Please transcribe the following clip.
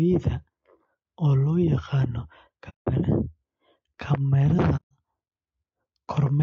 oo loo yaqaan kamaradaha kormeerka